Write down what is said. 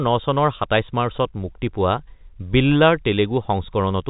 চনৰ ২৭ মাৰ্চত মুক্তি পোৱা বিল্লাৰ তেলেগু সংস্কৰণতো